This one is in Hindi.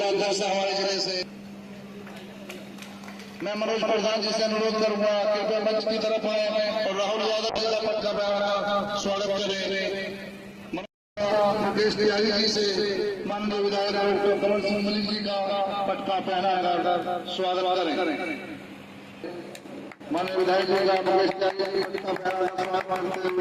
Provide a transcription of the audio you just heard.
अध्यक्ष हमारे जिले से मैं मनोज प्रधान जी से अनुरोध करूंगा कृपया मंच की तरफ आए और राहुल यादव जी का पटना का स्वागत करें मुकेश तिवारी जी से माननीय विधायक डॉक्टर कमल सिंह मलिक जी का पटका पहनाकर स्वागत करें माननीय विधायक जी का मुकेश तिहारी जी का पटका पहना स्वागत करते